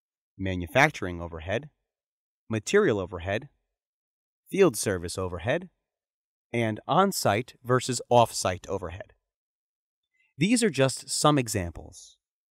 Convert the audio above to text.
manufacturing overhead, material overhead, field service overhead, and on site versus off site overhead. These are just some examples.